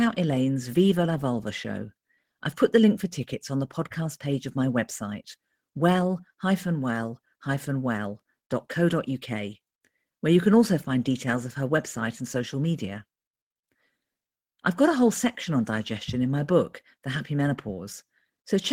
out Elaine's Viva la Vulva show. I've put the link for tickets on the podcast page of my website, well-well-well.co.uk, where you can also find details of her website and social media. I've got a whole section on digestion in my book, The Happy Menopause, so check